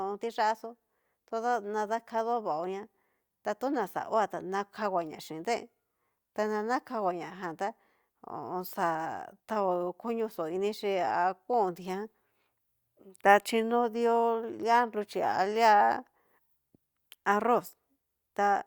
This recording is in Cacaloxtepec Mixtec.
on. tiyá xó toda na dakadó vaóña ta tona xa hóa tá nakaguaña xin deen, taña nakadoñajan tá ho o on. xa tao koñoxó inixhi a kon dían ta xhinó dio lia nruchí alia arroz ta